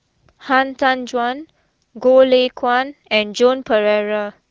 Han Tan Juan Goh Lay Kuan and Joan Pereira